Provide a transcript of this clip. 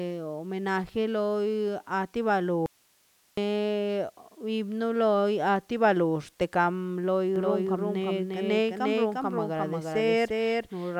homenaje loi a ti balo ne wi loi a ti balox te kam loi di runkan ne kan run agradecer no